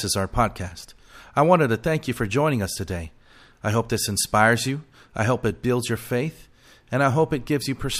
is our podcast. I wanted to thank you for joining us today. I hope this inspires you, I hope it builds your faith, and I hope it gives you